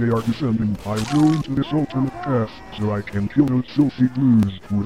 they are descending, I go into this alternate path, so I can kill those filthy blues